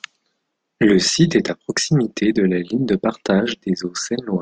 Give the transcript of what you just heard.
Le site est à proximité de la ligne de partage des eaux Seine-Loire.